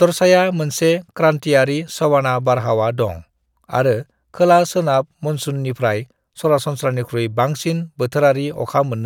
हादरसाय मोनसे क्रान्टियारि सवाना बारहावा दं आरो खोला-सोनाब मनसूननिफ्राय सरासनस्रानिख्रुय बांसिन बोथोरारि अखा मोन्नो